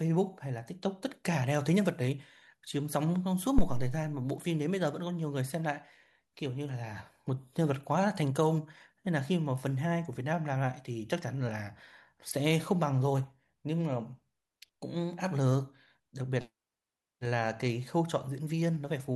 Facebook hay là TikTok tất cả đều thấy nhân vật đấy chiếm sóng trong suốt một khoảng thời gian mà bộ phim đến bây giờ vẫn có nhiều người xem lại kiểu như là một nhân vật quá là thành công nên là khi mà phần 2 của Việt Nam làm lại thì chắc chắn là sẽ không bằng rồi nhưng mà cũng áp lực đặc biệt là cái khâu chọn diễn viên nó phải phù